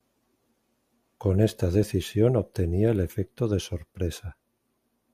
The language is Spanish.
Con esta decisión obtenía el efecto de sorpresa.